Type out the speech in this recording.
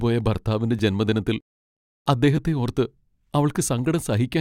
ഭർത്താവിന്റെ ജന്മദിനത്തിൽ അദ്ദേഹത്തെ ഓർത്ത് അവൾക്ക് സങ്കടം സഹിക്കാൻ